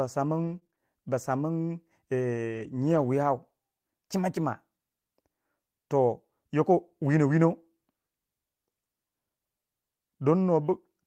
ba samin ba samin nyiya wiya chịmachịma toh yoko wino wino dọn nuwa bu